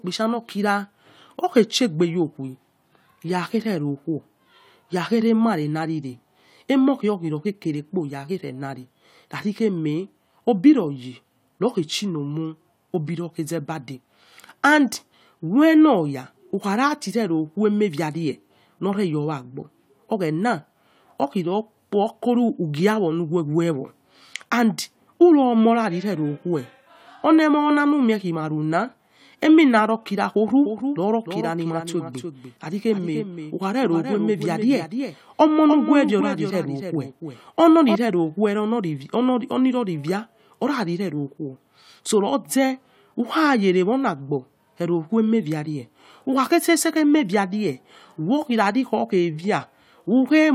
okpit cha nokira okhe chi egbe yor okwui ya khe rerokior ya khr remarenarireh emokgeyor khirok hekerekpo yakherenari rari khemedobiroje rokhechinomor obirokheze bade and wenoroya arati oghena okhi rokoro ugie awo ni kuwe oni emonanumi khimague masto egbe rari khemeh ukhare ovari rerokhe oni orirerokhe onirorivia arari reroku sorotso rotze ukhagere wonagbo rerokhu emeviare ukhakhe sese khi